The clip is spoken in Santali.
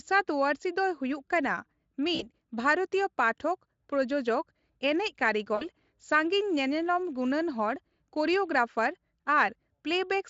ᱟᱨᱥᱟᱫ ᱳᱣᱟᱨᱥᱤ ᱫᱚᱭ ᱦᱩᱭᱩᱜ ᱠᱟᱱᱟ ᱢᱤᱫ ᱵᱷᱟᱨᱚᱛᱤᱭᱚ ᱯᱟᱴᱷᱚᱠ, ᱯᱨᱳᱡᱳᱡᱚᱠ, ᱮᱱᱮᱡ ᱠᱟᱹᱨᱤᱜᱚᱞ, ᱥᱟᱺᱜᱤᱧ ᱧᱮᱱᱮᱞᱚᱢ ᱜᱩᱱᱟᱱᱦᱚᱲ, ᱠᱳᱨᱤᱭᱳᱜᱨᱟᱯᱷᱟᱨ ᱟᱨ ᱯᱞᱮᱵᱮᱠ